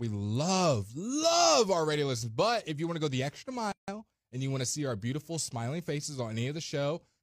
love, love our radio listeners. But if you want to go the extra mile and you want to see our beautiful smiling faces on any of the show,